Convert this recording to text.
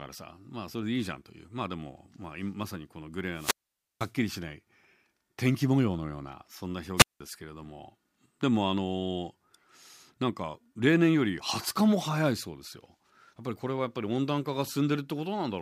からさまあそれでいいじゃんというまあでも、まあ、まさにこのグレきりしない天気模様のようなそんな表ですけれどもでもあのー、なんか例年より20日も早いそうですよ。やっぱりこれはやっぱり温暖化が進んでるってことなんだ